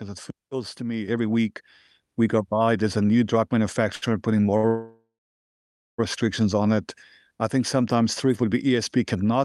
it feels to me every week we go by, there's a new drug manufacturer putting more restrictions on it. I think sometimes three would be ESP cannot